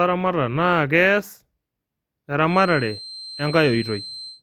laamatak naakees eamatare enkae ooitoi